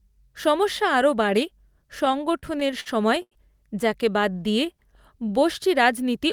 সমস্যা আরও বাড়ে, সংগঠনএর সময়, যাকে বাদ দিয়ে ব্যষ্টি রাজনীতি